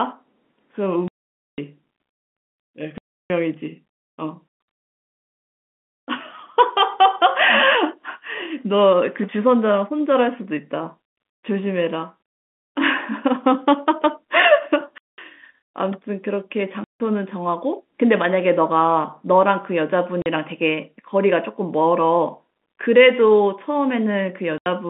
그럼 운명이지. 예, 그 운명이지. 어. 너 그 주선자랑 손절할 수도 있다. 조심해라. 아무튼 그렇게 장소는 정하고, 근데 만약에 너가 너랑 그 여자분이랑 되게 거리가 조금 멀어. 그래도 처음에는 그